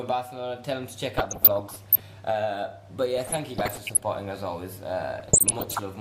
to Barcelona, tell them to check out the vlogs. Uh, but yeah, thank you guys for supporting as always. Uh, much love,